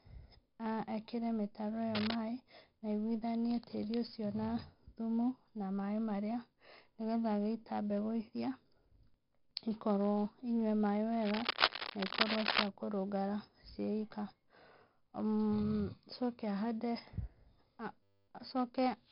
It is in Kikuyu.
ekĩre mĩtaro ĩyo maaĩ, na igũithanie tĩri ũcio na thumu na maaĩ marĩa, nĩgetha agĩita mbegũ icio ikorwo, inyue maaĩ wega na ikorwo cia kũrũngara ciĩ ika, mmh acoke ahande, acoke